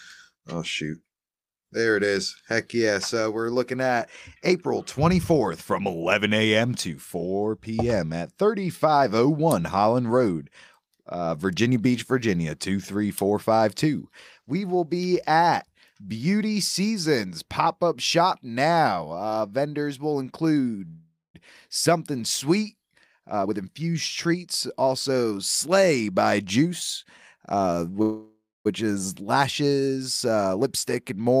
oh shoot. There it is. Heck yeah. So we're looking at April 24th from 11 a.m. to 4 p.m. at 3501 Holland Road, uh, Virginia Beach, Virginia 23452. We will be at Beauty Seasons pop up shop now. Uh, vendors will include something sweet uh, with infused treats, also Slay by Juice. Uh, which is lashes, uh, lipstick, and